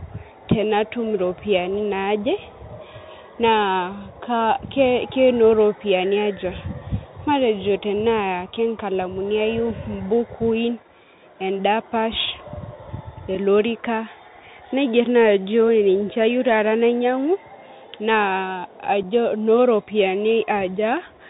tenatum ropiyiani naaje naa kenooropiyiani aja .matejo tenaa nkalamuni ayieu, mbukui, endapash ,olorikan ,naigero naaji ore ninche ayieu nainyangu na ajo noropiyiani aja